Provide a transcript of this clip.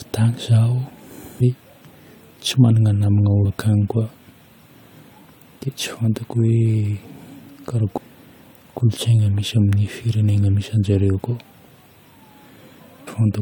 tany zaho ary tsy magnana namagna olo akagny koa. Dia tsy fantako hoe karakory kolontsaina misy amin'ny firenena misy an-jare koa. fantako.